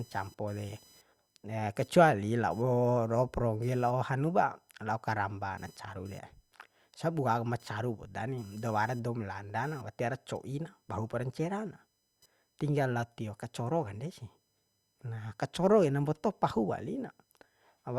ngawan campo de kecuali labo ro'o prongge lao hanu pa lao karamba na caru re sabuak ma caru poda ni dawara doum landa na tiara coi na pahup ra ncera na tinggal lao tio kacoro kande si nah kacoro ke na mboto pahu wali na